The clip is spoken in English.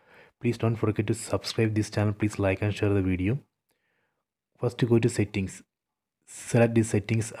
Please don't forget to subscribe this channel. Please like and share the video. First go to settings. Select the settings